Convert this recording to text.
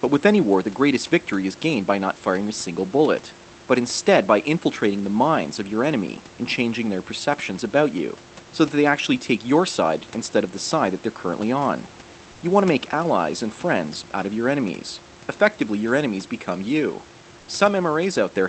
But with any war, the greatest victory is gained by not firing a single bullet, but instead by infiltrating the minds of your enemy and changing their perceptions about you, so that they actually take your side instead of the side that they're currently on. You want to make allies and friends out of your enemies. Effectively, your enemies become you some MRAs out there